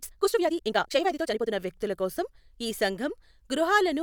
AIDS, కుష్టువ్యాధి ఇంకా క్షయవ్యాధితో చనిపోతున్న వ్యక్తుల కోసం ఈ సంఘం గృహాలను